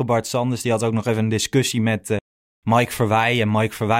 Bart Sanders. Die had ook nog even een discussie met eh, Mike Verwij. En Mike Verwij